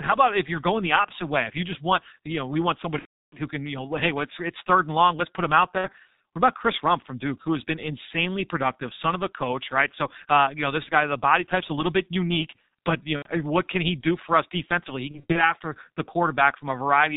then how about if you're going the opposite way? If you just want, you know, we want somebody who can, you know, hey, it's, it's third and long, let's put him out there. What about Chris Rumph from Duke, who has been insanely productive, son of a coach, right? So, uh, you know, this guy, the body type's a little bit unique, but you what can he do for us defensively? He can get after the quarterback from a variety